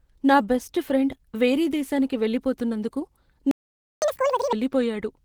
నా best friend వేరే దేశానికి వెళ్ళిపోతున్నందుకు నిన్న స్కూల్ వదిలి వెళ్లిపోయాడు.